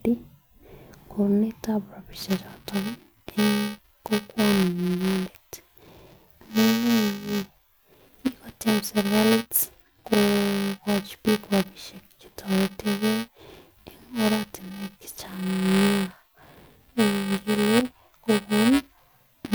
saidi en kokwani nyonet amunee inye kokotiem serkalit kokochi bik rabisiek chetoreti en oratuniek chechang nea ingele kokon